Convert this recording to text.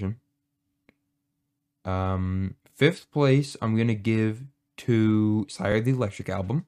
Um fifth place I'm gonna give to SYRE the Electric album.